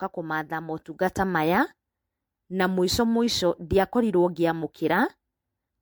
kũmatha motungata maya, na mũico mũico ndiakorirwo ngĩamũkĩra,